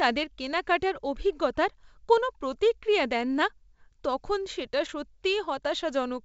তাদের কেনাকাটার অভিজ্ঞতার কোনো প্রতিক্রিয়া দেন না তখন সেটা সত্যি হতাশাজনক।